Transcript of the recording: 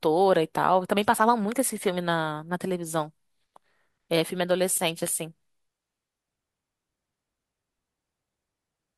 cantora e tal. Também passava muito esse filme na, na televisão. É filme adolescente, assim.